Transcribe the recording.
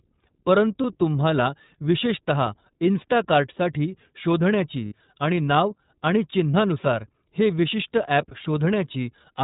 परंतु तुम्हाला विशेषतः 'इन्स्टाकार्ट' साठी शोधण्याची आणि नाव आणि चिन्हानुसार हे विशिष्ट अॅप शोधण्याची